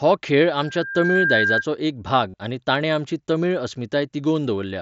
हो खेळ आमच्या तमीळ दायजाचो एक भाग आनी ताणे आमची तमीळ अस्मिताय तिगोवन दवरल्या.